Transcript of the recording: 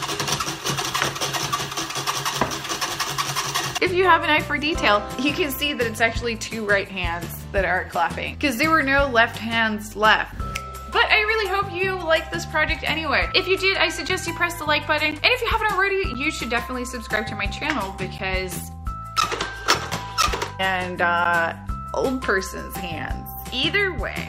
If you have an eye for detail, you can see that it's actually two right hands that are clapping because there were no left hands left. But I really hope you liked this project anyway. If you did, I suggest you press the like button. And if you haven't already, you should definitely subscribe to my channel because... And, uh, old person's hands. Either way.